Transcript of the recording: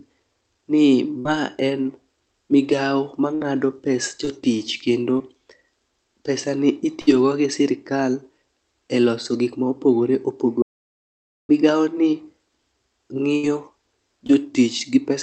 ni ma en migawo ma ng'ado pes jotich kendo pesa ni itiyo go gi sirikal e loso gik ma opogore opogore .Migawo ni ng'iyo jotich gi pesa